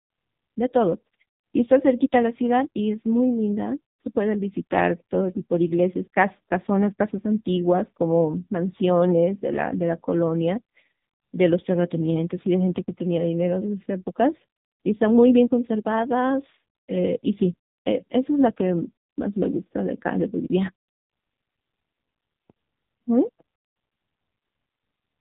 de todo. Y está cerquita a la ciudad y es muy linda. Se pueden visitar todo tipo de iglesias, cas casonas, casas antiguas, como mansiones de la, de la colonia, de los terratenientes y de gente que tenía dinero de esas épocas. Y están muy bien conservadas. eh, y sí, eh, esa es la que más me gusta de acá, de Bolivia. ¿Mm?